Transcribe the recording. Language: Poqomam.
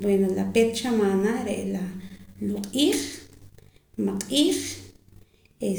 bueno la peet xamaana re' la luq'iij maq'iij miq'iij